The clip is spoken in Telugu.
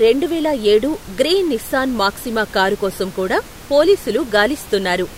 రెండువేల ఏడు గ్రే నిస్సాన్ మాక్సిమా కారు కోసం కూడా పోలీసులు గాలిస్తున్నారు.